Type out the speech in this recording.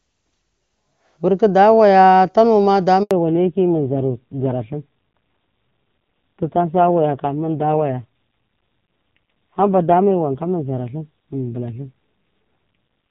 vurkhu da waya tamuma damai waneki mun mɨn zara lim mun ka minda bula lim